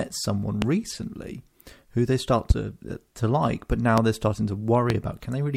met someone recently who they start to to like, but now they're starting to worry about can they really